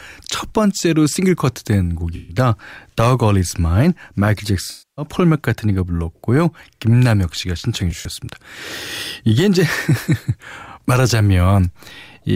첫 번째로 싱글 커트된 곡입니다. t Dog i l l Is Mine 마이클 잭슨과 폴 맥카트니가 불렀고요. 김남혁 씨가 신청해 주셨습니다. 이게 이제 말하자면